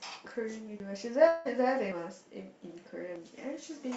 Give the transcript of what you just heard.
Korean YouTuber she's very she's very famous in in Korean and she's been